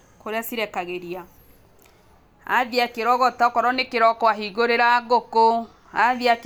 kũrĩa cirekagĩria, athiĩ akĩrogota okorwo nĩ kĩroko ahingũrĩra ngũkũ, athiĩ